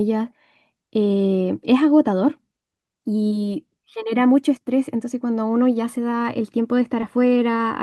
ella, eh, es agotador. y genera mucho estrés, entonces cuando uno ya se da el tiempo de estar afuera, a